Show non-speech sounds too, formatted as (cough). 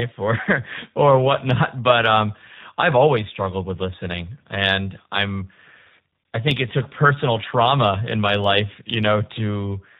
or, (laughs) or whatnot, but um, I've always struggled with listening. And I'm, I think it took personal trauma in my life, you know, to